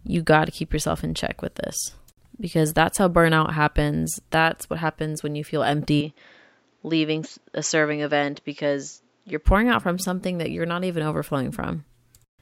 you got to keep yourself in check with this because that's how burnout happens. That's what happens when you feel empty leaving a serving event because you're pouring out from something that you're not even overflowing from.